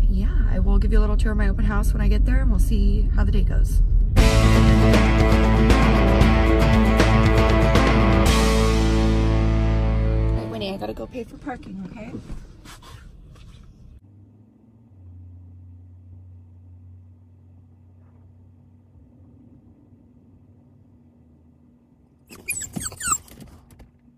yeah, I will give you a little tour of my open house when I get there, and we'll see how the day goes. Winnie, I gotta go pay for parking, okay?